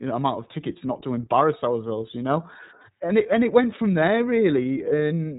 you know, amount of tickets not to embarrass ourselves, you know. And it and it went from there really, and